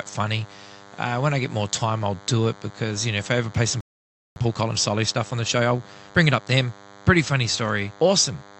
funny. Uh, when I get more time, I'll do it because, you know, if I ever play some Paul Collins solo stuff on the show, I'll bring it up then. Pretty funny story. Awesome.